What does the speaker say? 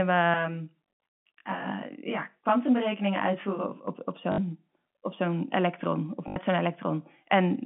we eh, ja, kwantumberekeningen uitvoeren op, op, op zo'n op zo'n elektron of met zo'n elektron. En